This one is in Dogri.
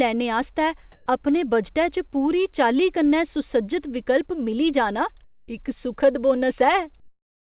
लैने आस्तै अपने बजटै च पूरी चाल्ली कन्नै सुसज्जत विकल्प मिली जाना इक सुखद बोनस ऐ।